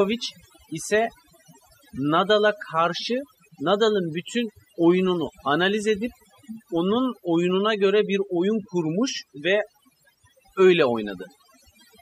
Djokovic ise Nadal'a karşı Nadal'ın bütün oyununu analiz edip onun oyununa göre bir oyun kurmuş ve öyle oynadı.